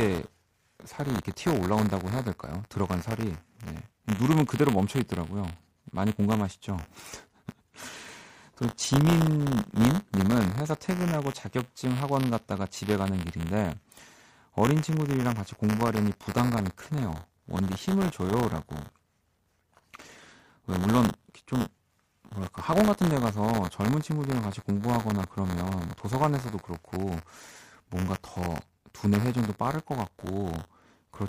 살이 이렇게 튀어 올라온다고 해야 될까요? 들어간 살이 네. 누르면 그대로 멈춰 있더라고요. 많이 공감하시죠? 또 지민민님은 회사 퇴근하고 자격증 학원 갔다가 집에 가는 길인데 어린 친구들이랑 같이 공부하려니 부담감이 크네요. 원디 힘을 줘요라고. 왜 물론 좀 뭐랄까 학원 같은 데 가서 젊은 친구들이랑 같이 공부하거나 그러면 뭐 도서관에서도 그렇고 뭔가 더 두뇌 회전도 빠를 것 같고